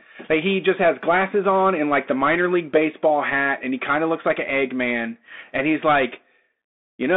Like he just has glasses on and like the minor league baseball hat, and he kind of looks like an Eggman. And he's like, you know,